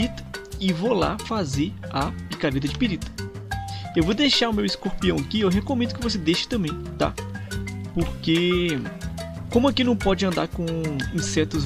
pirita e vou lá fazer a picareta de perita. Eu vou deixar o meu escorpião aqui, eu recomendo que você deixe também, tá? Porque como aqui não pode andar com insetos